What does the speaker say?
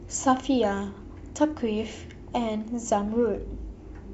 Safiya Thaqif and Zamrud